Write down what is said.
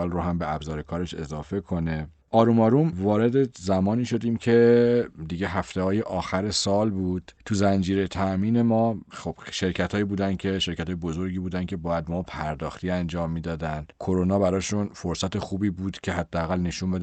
رو هم به ابزار کارش اضافه کنه آروم آروم وارد زمانی شدیم که دیگه هفته های آخر سال بود تو زنجیره تامین ما خب شرکت هایی بودن که شرکت های بزرگی بودن که باید ما پرداختی انجام میدادن کرونا براشون فرصت خوبی بود که حداقل نشون بدن